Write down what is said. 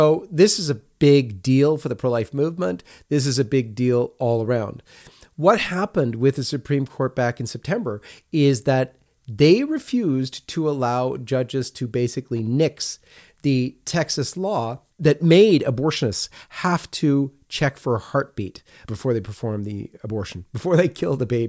So this is a big deal for the pro life movement. This is a big deal all around. What happened with the Supreme Court back in September is that they refused to allow judges to basically nix the Texas law that made abortionists have to check for a heartbeat before they perform the abortion, before they kill the baby.